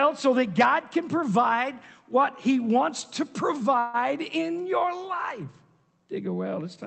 so that God can provide what He wants to provide in your life. Dig a well. It's